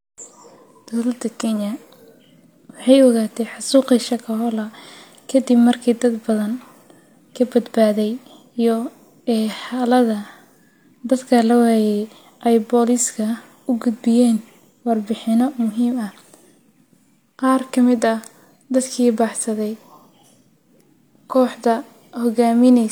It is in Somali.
Dowlada kenya waxaay ogatay xasuuqi shakabola kadib markaay dadka badbadeen xog ugudbiyaan poliska,